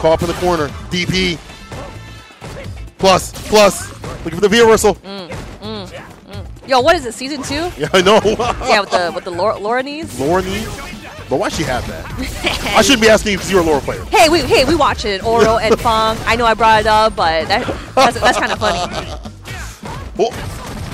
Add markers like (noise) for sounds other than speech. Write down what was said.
caught in the corner. DP. Plus, plus. Looking for the V reversal. Mm, mm, mm. Yo, what is it, season two? (laughs) Yeah, I know. yeah, with the, with the Laura, Laura knees. Laura knees? But why she have that? hey. (laughs) I shouldn't be asking you because you're a Laura player. Hey, we hey we watch it, Oro and (laughs) Funk. I know I brought it up, but that, that's, that's kind of funny. Oh!